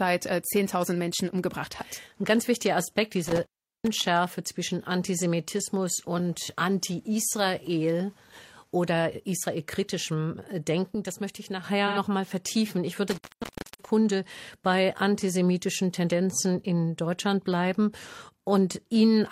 Zeit 10.000 äh, Menschen umgebracht hat. Ein ganz wichtiger Aspekt Aspekt, diese Trennschärfe zwischen Antisemitismus und Anti-Israel oder israelkritischem äh, Denken. Das möchte ich nachher noch mal vertiefen. Ich würde Sekunde bei antisemitischen Tendenzen in Deutschland bleiben und Ihnen